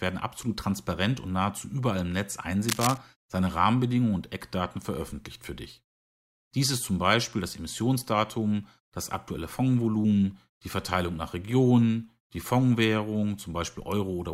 werden absolut transparent und nahezu überall im Netz einsehbar seine Rahmenbedingungen und Eckdaten veröffentlicht für dich. Dies ist zum Beispiel das Emissionsdatum, das aktuelle Fondsvolumen, die Verteilung nach Regionen, die Fondswährung, zum Beispiel Euro oder